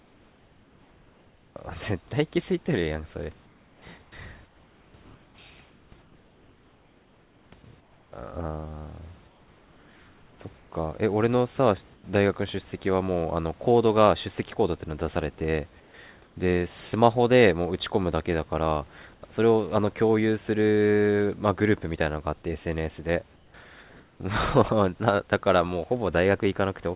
あ絶対気づいてるやん、それ。あー、そっか。え、俺のさ、大学の出席はもう、あの、コードが、出席コードっていうの出されて、で、スマホでもう打ち込むだけだから、それを、あの、共有する、まあ、グループみたいなのがあって、SNS で。もうな、だからもう、ほぼ大学行かなくて